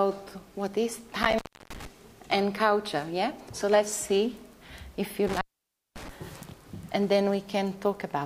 what is and culture, yeah? So let's see if you and then we can talk about